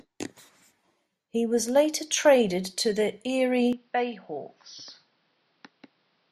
He was later traded to the Erie BayHawks.